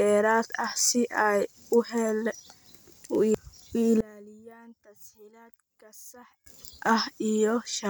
dheeraad ah si ay u ilaaliyaan tas-hiilaadka saxda ah iyo